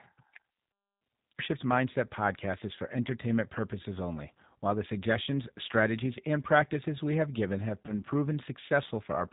Shift Mindset podcast is for entertainment purposes only. While the suggestions, strategies, and practices we have given have been proven successful for our